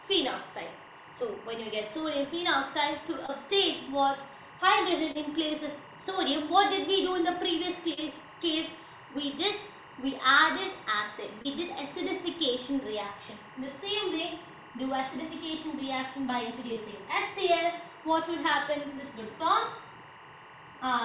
phenoxide. So when you get sodium phenoxide to obtain what? Hydrogen in place of sodium. What did we do in the previous case? case? We did, we added acid. We did acidification reaction. In the same way, do acidification reaction by introducing HCl, what would happen? This would form our